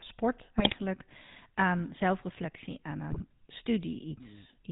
sport eigenlijk, aan zelfreflectie en aan studie. Iets, hmm.